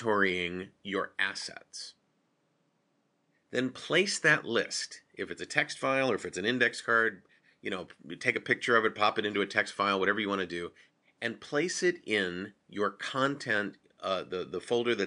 inventorying your assets. Then place that list. If it's a text file or if it's an index card, you know, take a picture of it, pop it into a text file, whatever you want to do, and place it in your content, uh, the, the folder